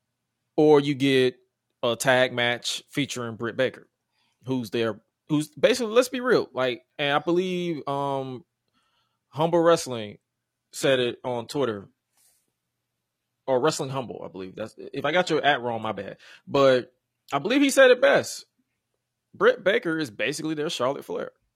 or you get a tag match featuring Britt Baker, who's there who's basically let's be real, like, and I believe um Humble Wrestling said it on Twitter or Wrestling Humble, I believe that's if I got your at wrong, my bad. But I believe he said it best. Britt Baker is basically their Charlotte Flair.